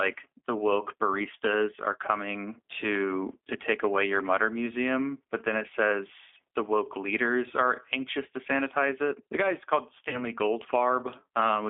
like the woke baristas are coming to to take away your mutter museum but then it says the woke leaders are anxious to sanitize it the guy's called stanley goldfarb um,